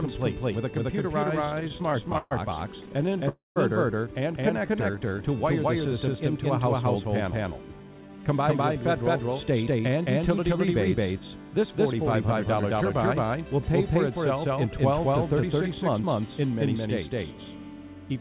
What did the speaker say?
complete with a computerized smart box, an inverter, and connector to wire the system into a household panel. Combined with federal, state, and utility rebates, this $4,500 turbine will pay for itself in 12 to 36 months in many states.